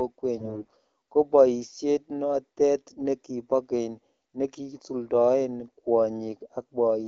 kokwenyun ko boisiet notet nekibo keny nekii suldoen kwonyik ak